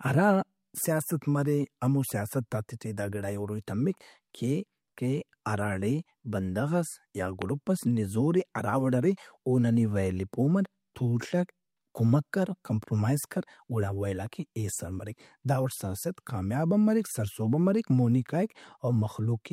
ہرا سیاست مرے ہمو سیاستاتے ٹے دا گڑا ئے ہُروئی تمک کہ کہ اراڑے بندغس یا گروپس نزور اے، ہراوڑ ارے، اونا نی ویل ئے پو مر، تُوڷک، کمک کر، کمپرومائز کرگڑا ویلاک ئے ایسر مریک۔ داوڑ سیاست کامیاب ہم مریک، سرسہب ہم مریک، مونی کائک اومخلوق